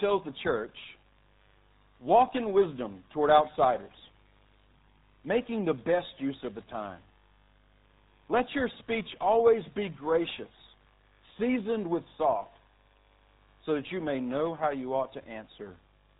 tells the church walk in wisdom toward outsiders, making the best use of the time. Let your speech always be gracious, seasoned with salt, so that you may know how you ought to answer